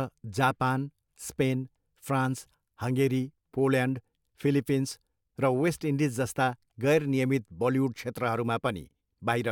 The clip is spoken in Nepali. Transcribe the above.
Japan, Spain, France, Hungary, Poland, Philippines र वेस्ट इन्डिज जस्ता गैर नियमित बलिउड क्षेत्रहरूमा पनि बाहिर